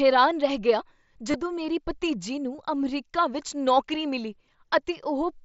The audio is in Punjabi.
ਹੈਰਾਨ ਰਹਿ ਗਿਆ ਜਦੋਂ ਮੇਰੀ ਭਤੀਜੀ ਨੂੰ ਅਮਰੀਕਾ ਵਿੱਚ ਨੌਕਰੀ ਮਿਲੀ ਅਤੇ ਉਹ